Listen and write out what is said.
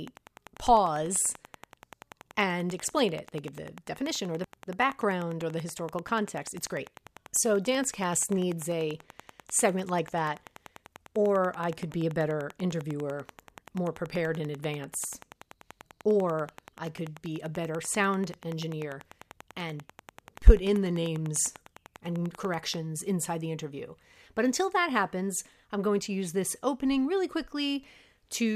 pause and explain it. They give the definition or the, the background or the historical context. It's great. So Dancecast needs a segment like that, or I could be a better interviewer, more prepared in advance, or I could be a better sound engineer and put in the names and corrections inside the interview. But until that happens, I'm going to use this opening really quickly